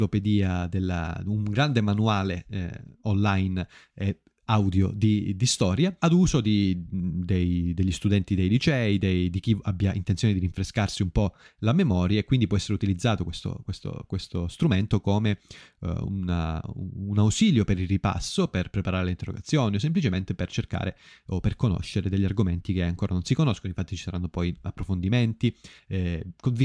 enciclopedia, della, un grande manuale eh, online e audio di, di storia ad uso di, dei, degli studenti dei licei, dei, di chi abbia intenzione di rinfrescarsi un po' la memoria e quindi può essere utilizzato questo, questo, questo strumento come eh, una, un ausilio per il ripasso, per preparare le interrogazioni o semplicemente per cercare o per conoscere degli argomenti che ancora non si conoscono, infatti ci saranno poi approfondimenti, eh, vi